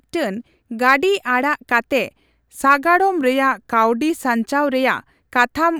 ᱢᱤᱫᱴᱟᱝ ᱜᱟᱹᱰᱤ ᱟᱲᱟᱜ ᱠᱟᱛᱮᱜ ᱥᱟᱜᱟᱲᱚᱢ ᱨᱮᱭᱟᱜ ᱠᱟᱹᱣᱰᱤ ᱥᱟᱧᱪᱟᱣ ᱨᱮᱭᱟᱜ ᱠᱟᱛᱷᱟᱢ